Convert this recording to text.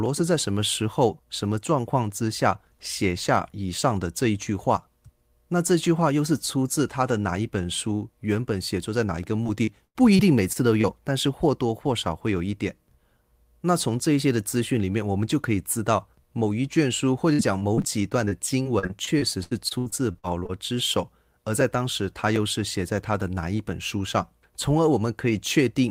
罗是在什么时候、什么状况之下写下以上的这一句话？那这句话又是出自他的哪一本书？原本写作在哪一个目的？不一定每次都有，但是或多或少会有一点。那从这些的资讯里面，我们就可以知道某一卷书或者讲某几段的经文确实是出自保罗之手，而在当时他又是写在他的哪一本书上，从而我们可以确定